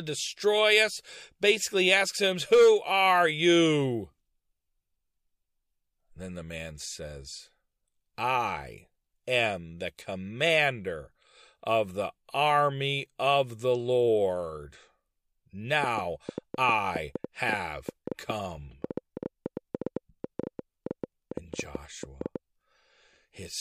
destroy us? Basically asks him, Who are you? Then the man says, I am the commander of the army of the Lord. Now I have come and Joshua. His